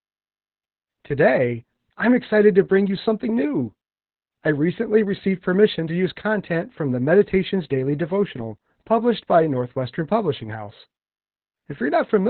Today, I'm excited to bring you something new. I recently received permission to use content from the Meditations Daily Devotional, published by Northwestern Publishing House. If you're not familiar